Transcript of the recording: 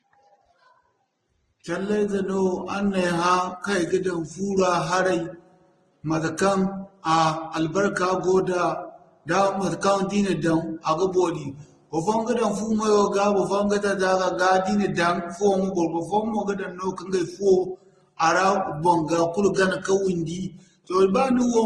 Callayze no araŋ na ay hã kaŋ i ga daŋ fu ra haray, matekaŋ a albarka go da, da matekaŋ da i na daŋ a ga boori. Barfoyaŋ ga daŋ fu mayo ga, barfoyaŋ ga daŋ taga ga, di na daŋ fuwo ma boori barfoyaŋ mo ga daŋ no ka ɲgay fuwo a ra, bonŋga kulu gana ka wundi. Toh ba nin wo